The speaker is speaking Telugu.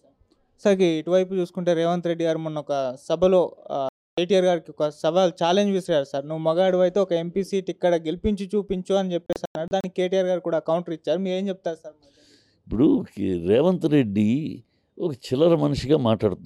సరికి ఇటువైపు చూసుకుంటే రేవంత్ రెడ్డి గారు మొన్న ఒక సభలో కేటీఆర్ గారికి ఒక సవాల్ ఛాలెంజ్ విసిరారు సార్ నువ్వు మగాడు అయితే ఒక ఎంపీ సీట్ ఇక్కడ గెలిపించి చూపించు అని చెప్పేసి అన్నారు దానికి కేటీఆర్ గారు కూడా కౌంటర్ ఇచ్చారు మీరు ఏం చెప్తారు సార్ ఇప్పుడు రేవంత్ రెడ్డి ఒక చిల్లర మనిషిగా మాట్లాడుతున్నారు